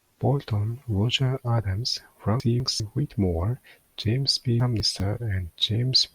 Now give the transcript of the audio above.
Bolton, Roger Adams, Frank C. Whitmore, James B. Sumner and James